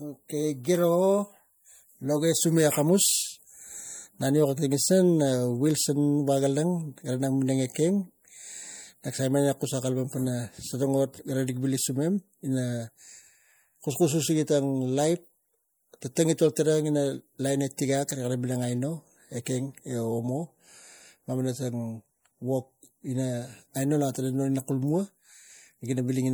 Okay giro, loge sumi akamus, naniu kak tang ngisen na wilson wagalang, enak minang ekeng. Ena naga wuk kuskus akalapang pana so tang ot gara rik vili sumem. Nak kuskus usigi tang laif, tang tangitol tana ina lain e tigak, kara minang ekeng e omo. Mamana tank wok ina aino la, tank non ina kulmua, ina vili inak